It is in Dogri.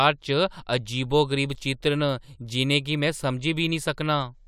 च अजीबो-गरीब चित्र न जिʼनें गी में समझी बी नेईं सकनां!